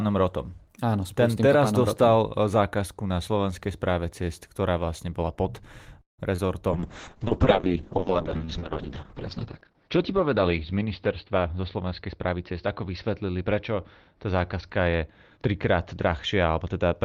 pánom Rotom Áno, ten teraz dostal Hrotom. Eh, zákazku na slovenskej správe cest, ktorá vlastne bola pod rezortom dopravy ovládaným sme rodina. Presne tak. Čo ti povedali z ministerstva zo slovenskej správy cest, Ako vysvetlili, prečo tá zákazka je trikrát drahšia, alebo teda